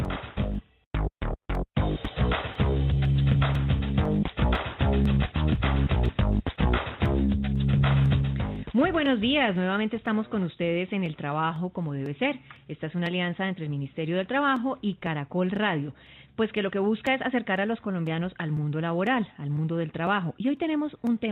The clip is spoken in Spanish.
buenos días. Nuevamente estamos con ustedes en el trabajo como debe ser. Esta es una alianza entre el Ministerio del Trabajo y Caracol Radio, pues que lo que busca es acercar a los colombianos al mundo laboral, al mundo del trabajo. Y hoy tenemos un tema